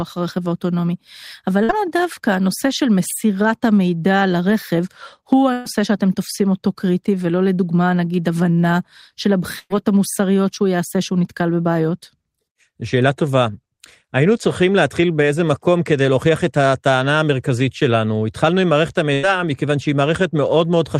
הרכב האוטונומי. אבל למה דווקא הנושא של מסירת המידע לרכב הוא הנושא שאתם תופסים אותו קריטי, ולא לדוגמה, נגיד, הבנה של הבחירות המוסריות שהוא יעשה שהוא נתקל בבעיות? זו שאלה טובה. היינו צריכים להתחיל באיזה מקום כדי להוכיח את הטענה המרכזית שלנו. התחלנו עם מערכת המידע, מכיוון שהיא מערכת מאוד מאוד